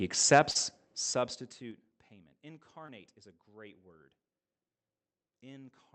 He accepts substitute payment. Incarnate is a great word. Incarnate.